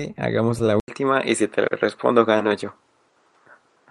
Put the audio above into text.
hagamos la última y si te la respondo, gano yo.